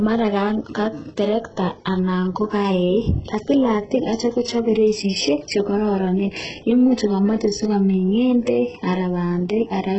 mara koterekta anan koek . katilatil okochop resishek che koronone imuche sikokameche komin ngendek , pandek, ann